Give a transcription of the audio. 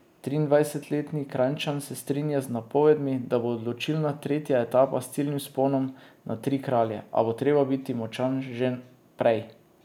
Triindvajsetletni Kranjčan se strinja z napovedmi, da bo odločilna tretja etapa s ciljnim vzponom na Tri Kralje, a bo treba biti močan že prej.